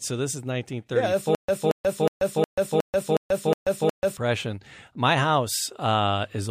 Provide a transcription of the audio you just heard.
So this is 1934. Yeah, that's what depression. My house uh, is